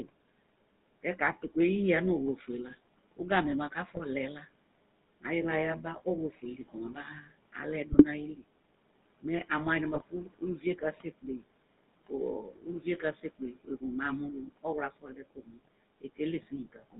kʋ ɛkatʋ kʋ eyi yamʋ ɔwlofo ela kʋ gamɛ afɔlɛla ayixla yaba ɔwlɔfolɩ kɔmaba lɛdʋ nayili mɛ amʋ alɛnɛ ʋlʋvie kasekpleyɩ ʋlʋvie kasekpleyɩ mamʋ afɔlɛ kɔmɛ ekele sɩny